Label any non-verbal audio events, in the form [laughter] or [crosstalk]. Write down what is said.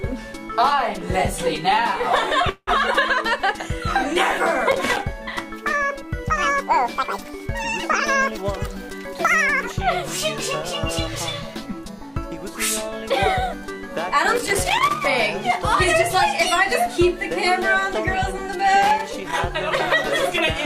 I'm Leslie now. [laughs] Never. [laughs] [laughs] Adam's just camping. He's just like, if I just keep the camera on the girls in the bed. I don't know how this is gonna